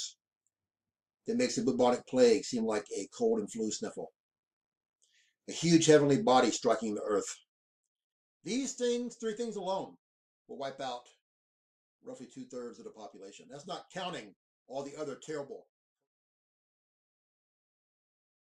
that makes the bubonic plague seem like a cold and flu sniffle. A huge heavenly body striking the earth. These things, three things alone, will wipe out roughly two thirds of the population. That's not counting all the other terrible, horrific plagues and pestilences